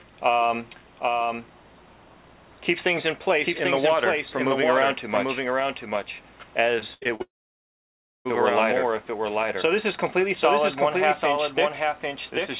um, keeps things in place in the water from moving around too much as it would it were lighter. So this is completely solid, one half inch thick. This is